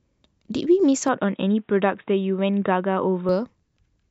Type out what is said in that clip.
did we miss out any products that you went gaga over